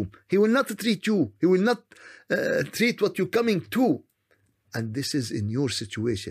room he will not treat you he will not uh, treat what you're coming to and this is in your situation